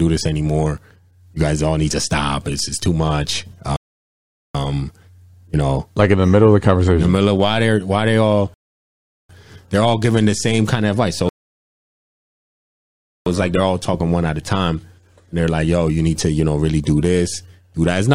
do this anymore. You guys all need to stop. It's it's too much." Um, you know, like in the middle of the conversation, in the middle of why they're why they all they're all giving the same kind of advice. So it's like they're all talking one at a time, and they're like, "Yo, you need to you know really do this." Do that. It's